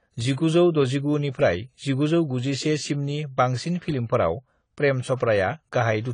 1969 निफ्राय 1991 सिमनि बांसिन फिल्मफोराव प्रेम चपड़ाया गाहाय